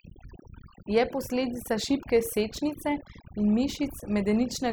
Je posledica šibke sečnice in mišic medeničnega